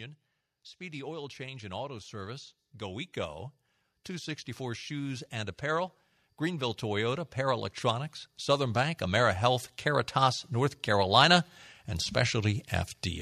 Speedy Oil Change and Auto Service, GoEco, 264 Shoes and Apparel, Greenville Toyota, Para Electronics, Southern Bank, AmeriHealth, Caritas, North Carolina, and Specialty FDR.